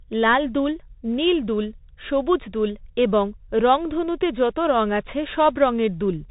লাল দুল, নীল দুল, সবুজ দুল, এবং রঙধনুতে যত রঙ আছে সব রঙের দুল।